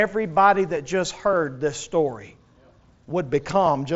everybody that just heard this story would become just